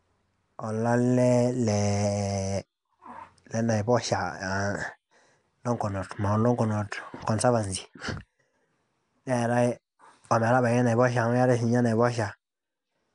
olale le leee lenaiposha longonot Mount Longonot conserverty neeta ometabaki naiposha amu keetaj sinye naiposha